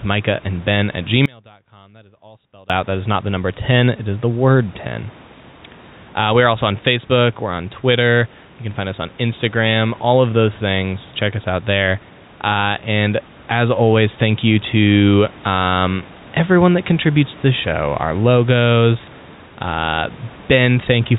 Micah and Ben at out. That is not the number 10, it is the word 10. Uh, we're also on Facebook, we're on Twitter. You can find us on Instagram, all of those things. Check us out there. Uh, and as always, thank you to um, everyone that contributes to the show, our logos. Uh, ben, thank you